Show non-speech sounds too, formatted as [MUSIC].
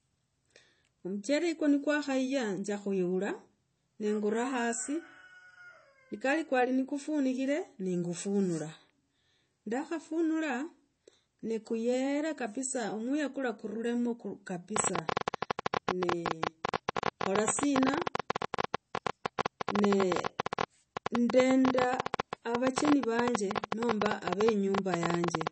Omuchele okwo nikwakhaya nzia khwihula nenguruha hasi ni kwali nikufunikhile, nengufunula, ndakafunula nekuyeera kabisa, muya kula kurulemo kabisa. N [HESITATION] ekhola sina n [HESITATION] ndenda vacheni vanje nomba ave inyumba yanje.